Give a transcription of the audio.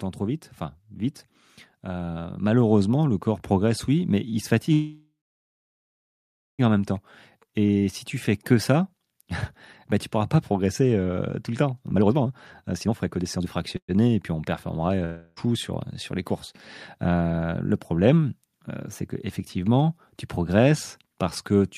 temps trop vite, enfin vite. malheureusement, le corps progresse, oui, mais il se fatigue en même temps. Et si tu fais que ça, tu bah, tu pourras pas progresser euh, tout le temps, malheureusement. Hein. Euh, sinon, on ferait que des séances de fractionnés et puis on performerait fou sur, sur les courses. le problème, c'est qu'effectivement tu progresses parce que tu